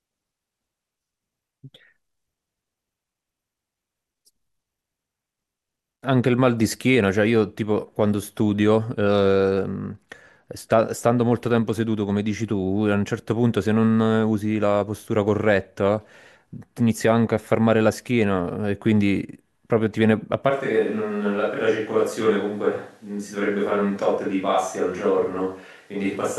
Anche il mal di schiena, cioè io tipo quando studio, ehm, sta- stando molto tempo seduto come dici tu, a un certo punto se non eh, usi la postura corretta ti inizia anche a fermare la schiena e quindi proprio ti viene, a parte che non- la- per la circolazione comunque mh, si dovrebbe fare un tot di passi al giorno, quindi passare